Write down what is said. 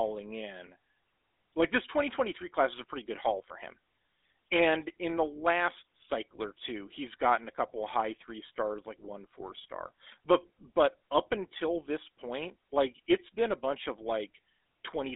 hauling in. Like this 2023 class is a pretty good haul for him. And in the last cycle or two, he's gotten a couple of high three stars, like one four star. But but up until this point, like it's been a bunch of like